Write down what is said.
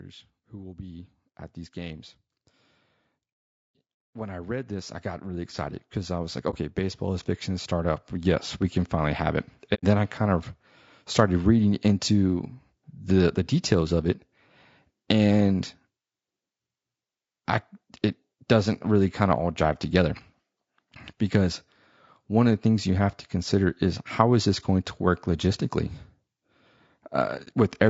who will be at these games. When I read this, I got really excited because I was like, okay, baseball is fixing to start up. Yes, we can finally have it. And then I kind of started reading into the the details of it and I it doesn't really kind of all jive together because one of the things you have to consider is how is this going to work logistically? uh, with